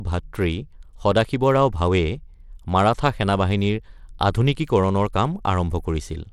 ভাতৃ সদাশিৱৰাও ভাৱে মাৰাঠা সেনাবাহিনীৰ আধুনিকীকৰণৰ কাম আৰম্ভ কৰিছিল।